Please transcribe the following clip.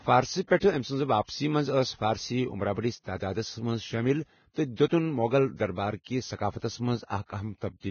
فارسہٕ پیٹھ أمہِ سٕنٛز واپسی منٛز ٲسہِ فارسی عٗمرا بٔڈِس تادادس منز شٲمِل تہٕ دِیُوتٗن مو٘غل درباركِس ثقافتس منٛز اکھ اہم تبدیلی